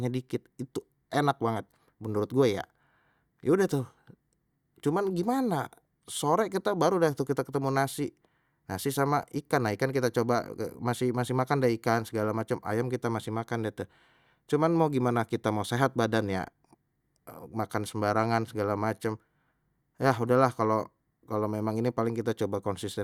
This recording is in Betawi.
dikit itu enak banget menurut gue ya. Ya udah tuh cuman gimana sore kita baru deh tuh kita ketemu nasi, nasi sama ikan nah ikan kita coba masih masih makan deh ikan segala macem, ayam kita masih makandeh tu cuman mau gimana kita mau sehat badannya, makan sembarangan segala macam yah udahlah kalau kalau memang ini paling kita coba konsisten